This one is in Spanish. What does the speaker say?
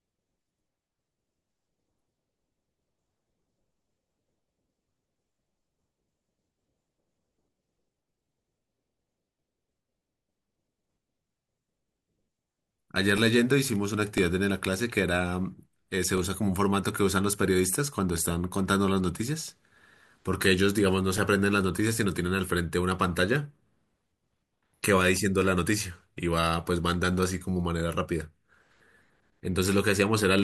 Ayer leyendo hicimos una actividad en la clase que era, eh, se usa como un formato que usan los periodistas cuando están contando las noticias, porque ellos, digamos, no se aprenden las noticias, sino tienen al frente una pantalla que va diciendo la noticia y va, pues, van dando así como manera rápida. Entonces lo que hacíamos era